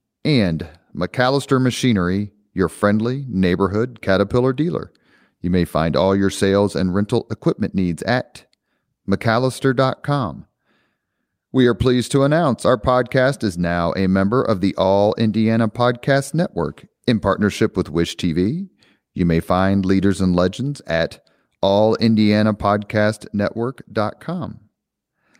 and MacAllister Machinery, your friendly neighborhood Caterpillar dealer. You may find all your sales and rental equipment needs at MacAllister.com. We are pleased to announce our podcast is now a member of the All Indiana Podcast Network in partnership with Wish TV. You may find Leaders and Legends at allindianapodcastnetwork.com.